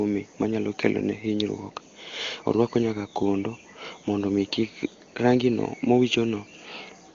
kuome, manyalo kelone hinyruok. Orwako nyaka kondo mondo kik rangino, mowichono